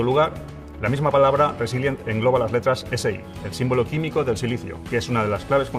lugar, la misma palabra resilient engloba las letras SI, el símbolo químico del silicio, que es una de las claves